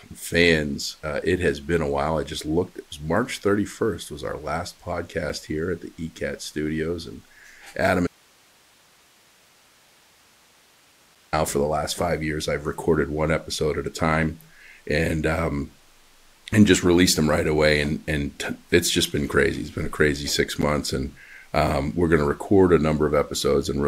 fans. Uh, it has been a while. I just looked. It was March 31st was our last podcast here at the ECAT studios. And Adam now, for the last five years, I've recorded one episode at a time and, um, and just released them right away. And, and t- it's just been crazy. It's been a crazy six months. And, um, we're going to record a number of episodes and